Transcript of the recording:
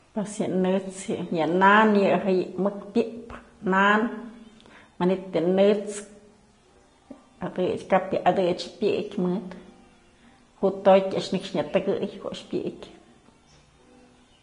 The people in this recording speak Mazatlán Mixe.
Pues yë nët's, yë na'an yë mëk pyëp na'an, manytë yë nët's ëdëch, kap yë adëch pyëk mëdë ju'ut jotyë a'ax nëkxë nya tëkëy ko'o a'ax pyëk.